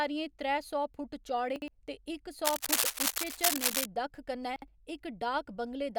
त्रै सौ फुट्ट चौड़े ते इक सौ फुट्ट उच्चे झरने दे दक्ख कन्नै इक डाक बंगले